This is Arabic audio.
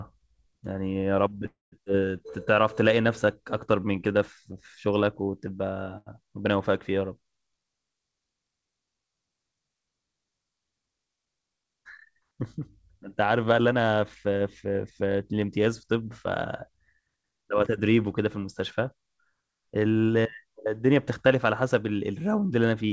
يعني يا رب ت- ت- تعرف تلاقي نفسك اكتر من كده في في شغلك وتبقى ربنا يوفقك فيه يا رب انت عارف بقى اللي انا في في في الامتياز في طب ف اللي هو تدريب وكده في المستشفى ال- الدنيا بتختلف على حسب ال- الراوند اللي انا فيه